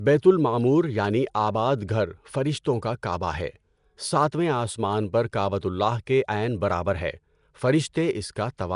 بیتُ المعمور یعنی آباد گھر فرشتوں کا کعبہ ہے۔ ساتویں آسمان پر کعبۃُ اللہ کے عین برابر ہے۔ فرشتے اس کا